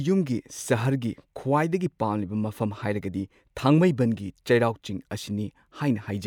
ꯌꯨꯝꯒꯤ ꯁꯍꯔꯒꯤ ꯈ꯭ꯋꯥꯏꯗꯒꯤ ꯄꯥꯝꯂꯤꯕ ꯃꯐꯝ ꯍꯥꯏꯔꯒꯗꯤ ꯊꯥꯡꯃꯩꯕꯟꯒꯤ ꯆꯩꯔꯥꯎ ꯆꯤꯡ ꯑꯁꯤꯅꯤ ꯍꯥꯏꯅ ꯍꯥꯏꯖꯒꯦ꯫